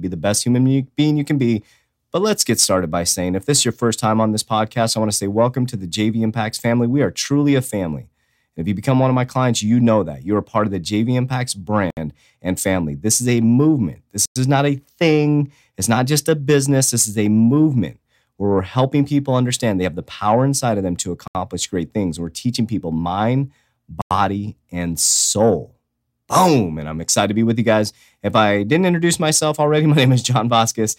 be the best human being you can be. But let's get started by saying if this is your first time on this podcast, I want to say welcome to the JV Impacts family. We are truly a family. If you become one of my clients, you know that. You're a part of the JV Impacts brand and family. This is a movement. This is not a thing. It's not just a business. This is a movement where we're helping people understand they have the power inside of them to accomplish great things. We're teaching people mind, body, and soul home. And I'm excited to be with you guys. If I didn't introduce myself already, my name is John Vasquez.